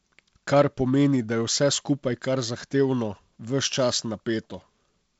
Kar pomeni, da je vse skupaj kar zahtevno, ves čas napeto.